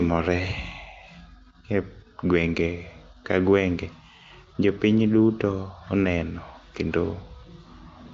e gwenge ka gwenge jopiny duto oneno kendo